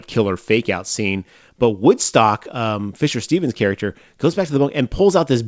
killer fake out scene but Woodstock, um, Fisher Stevens' character, goes back to the bunk and pulls out this